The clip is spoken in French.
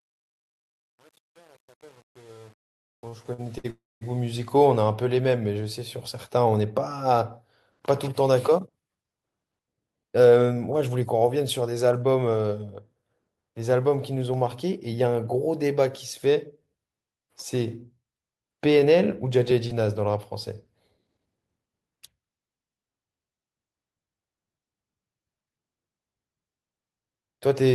Ouais, super, là je t'appelle parce que bon, je connais tes goûts musicaux, on a un peu les mêmes, mais je sais sur certains, on n'est pas, pas tout le temps d'accord. Euh, moi, je voulais qu'on revienne sur des albums, euh, des albums qui nous ont marqués, et il y a un gros débat qui se fait, c'est PNL ou Dja Dja Dinaz dans le rap français. Toi, t'es,